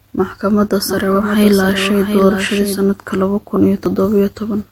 Maxkamadda sare waxay laashay doorashadii sanadka laba kun iyo todoba iyo toban.